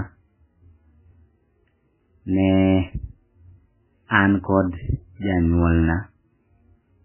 ne an kod janyuolna,